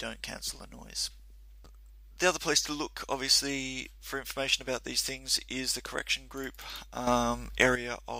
don't cancel the noise the other place to look, obviously, for information about these things is the correction group um, area